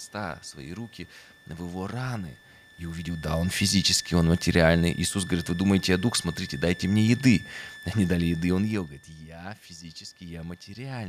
перста, свои руки в его раны и увидел, да, он физически, он материальный. Иисус говорит, вы думаете, я дух, смотрите, дайте мне еды. Они дали еды, он ел, говорит, я физически, я материален.